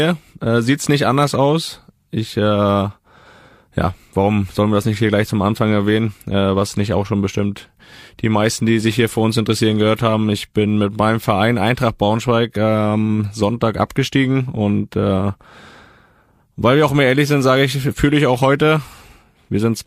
mir äh, sieht es nicht anders aus. Ich, äh, ja, warum sollen wir das nicht hier gleich zum Anfang erwähnen, äh, was nicht auch schon bestimmt die meisten, die sich hier für uns interessieren, gehört haben. Ich bin mit meinem Verein Eintracht Braunschweig ähm, Sonntag abgestiegen und äh, weil wir auch mehr ehrlich sind, sage ich, fühle ich auch heute, wir sind